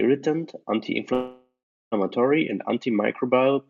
anti-irritant, anti-inflammatory and anti-microbial